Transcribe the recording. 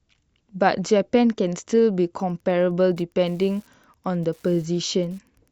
but Japan can still be comparable depending on the position